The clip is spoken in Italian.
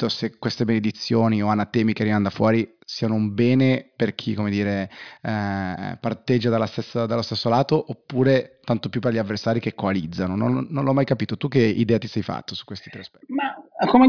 se queste benedizioni o anatemi che arrivano da fuori siano un bene per chi, come dire, eh, parteggia dalla stessa, dallo stesso lato oppure tanto più per gli avversari che coalizzano. Non, non, l'ho mai capito. Tu che idea ti sei fatto su questi tre aspetti? Ma come